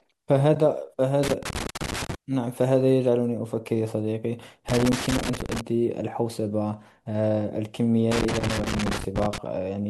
فهذا فهذا نعم فهذا يجعلني أفكر يا صديقي هل يمكن أن تؤدي الحوسبة آه، الكمية إلى نوع من سباق آه،